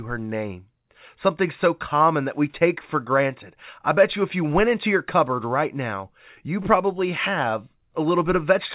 her name something so common that we take for granted. I bet you if you went into your cupboard right now, you probably have a little bit of vegetable